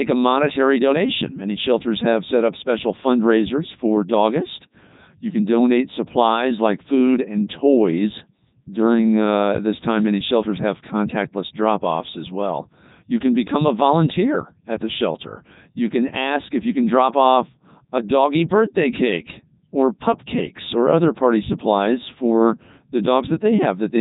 a monetary donation. Many shelters have set up special fundraisers for August. You can donate supplies like food and toys. During uh, this time, many shelters have contactless drop offs as well. You can become a volunteer at the shelter. You can ask if you can drop off a doggy birthday cake or pupcakes, or other party supplies for the dogs that they have that they